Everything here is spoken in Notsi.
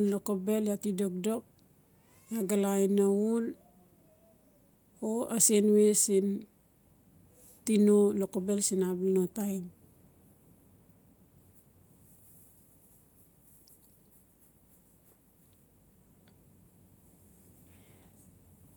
lokobel iaa ti dokdok iaa galaa aina uul o asen wew siin tino lokobel siin abla no taim.